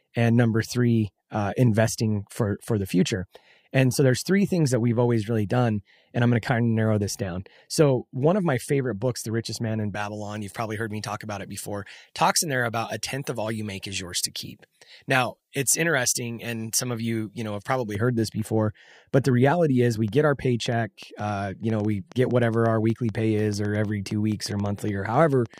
and number three, uh, investing for for the future. And so there's three things that we've always really done, and I'm going to kind of narrow this down. So one of my favorite books, The Richest Man in Babylon, you've probably heard me talk about it before, talks in there about a tenth of all you make is yours to keep. Now, it's interesting and some of you you know have probably heard this before but the reality is we get our paycheck uh, you know we get whatever our weekly pay is or every two weeks or monthly or however